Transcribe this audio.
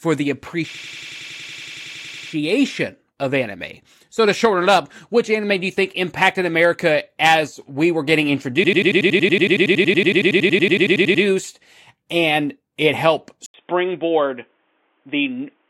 for the appreciation of anime? So, to shorten it up, which anime do you think impacted America as we were getting introduced and it helped springboard the almost the normalization of anime here in the United States? I'd